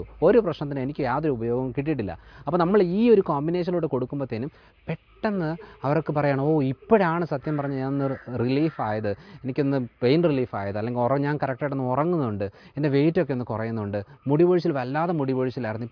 ഒരു പ്രശ്നത്തിന് എനിക്ക് യാതൊരു ഉപയോഗവും കിട്ടിയിട്ടില്ല അപ്പോൾ നമ്മൾ ഈ ഒരു കോമ്പിനേഷനിലൂടെ കൊടുക്കുമ്പോഴത്തേനും പെട്ടെന്ന് പെട്ടെന്ന് അവർക്ക് പറയണം ഓ ഇപ്പോഴാണ് സത്യം പറഞ്ഞ് ഞാൻ റിലീഫായത് എനിക്കൊന്ന് പെയിൻ റിലീഫായത് അല്ലെങ്കിൽ ഉറ ഞാൻ കറക്റ്റായിട്ടൊന്ന് ഉറങ്ങുന്നുണ്ട് എൻ്റെ വെയിറ്റൊക്കെ ഒന്ന് കുറയുന്നുണ്ട് മുടി പൊഴിച്ചിൽ വല്ലാതെ മുടി പൊഴിച്ചിലായിരുന്നു